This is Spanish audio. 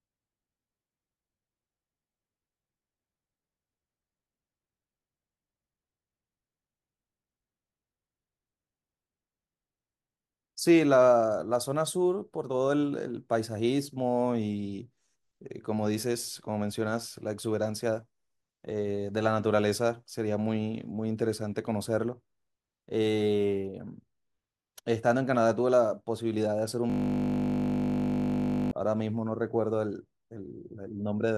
Sí, la, la zona sur, por todo el, el paisajismo y, eh, como dices, como mencionas, la exuberancia eh, de la naturaleza, sería muy, muy interesante conocerlo. Eh, Estando en Canadá tuve la posibilidad de hacer un Ahora mismo no recuerdo el, el- el nombre de